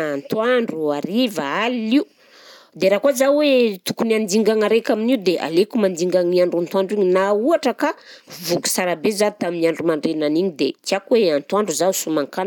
antoandro, hariva, alina io dia raha koa zaho hoe tokony handingana raiky amin'io dia aleoko mandingagna ny andro antoandro na ohatra ka voky sara be zaho tamin'ny andro mandraignan'iny dia tiako hoe antoandro zaho sy homan-kanina